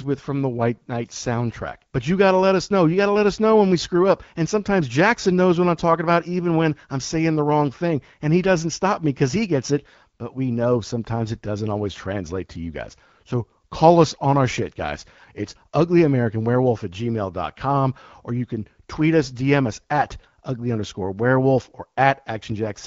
with from the White Night soundtrack. But you got to let us know. You got to let us know when we screw up. And sometimes Jackson knows what I'm talking about, even when I'm saying the wrong thing. And he doesn't stop me because he gets it. But we know sometimes it doesn't always translate to you guys. So Call us on our shit, guys. It's uglyamericanwerewolf at gmail.com, or you can tweet us, DM us at ugly underscore werewolf or at actionjack72.